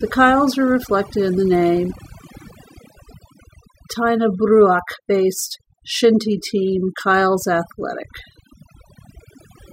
The Kyles are reflected in the name of Tighnabruaich-based Shinty team Kyles Athletic.